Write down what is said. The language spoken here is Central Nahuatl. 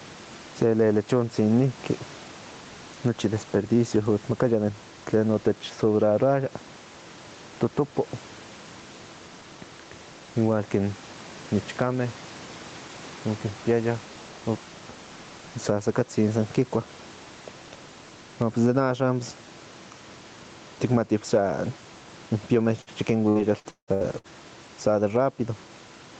Se lelechontsin niki nochi desperdicio ot makaya tlen o tech sobraroaya totopo igual ken ichkame okin piaya sasakatsin san kikua huan pues den axan tik mati in piome kin hueyaltia sa de rápido